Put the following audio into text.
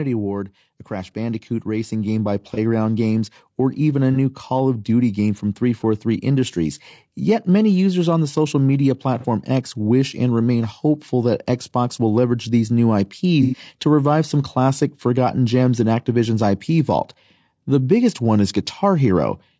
Ward, a Crash Bandicoot racing game by Playground Games, or even a new Call of Duty game from 343 Industries. Yet many users on the social media platform X wish and remain hopeful that Xbox will leverage these new IPs to revive some classic forgotten gems in Activision's IP vault. The biggest one is Guitar Hero